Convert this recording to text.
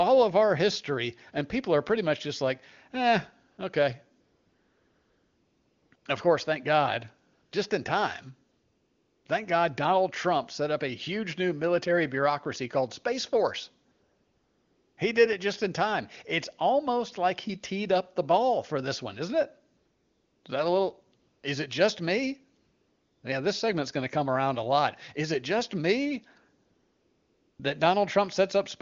all of our history, and people are pretty much just like, eh, okay. Of course, thank God, just in time. Thank God Donald Trump set up a huge new military bureaucracy called Space Force he did it just in time. It's almost like he teed up the ball for this one, isn't it? Is that a little? Is it just me? Yeah, this segment's going to come around a lot. Is it just me that Donald Trump sets up